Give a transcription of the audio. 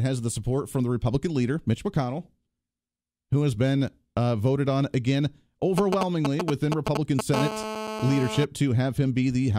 has the support from the Republican leader, Mitch McConnell, who has been uh, voted on again overwhelmingly within Republican Senate leadership to have him be the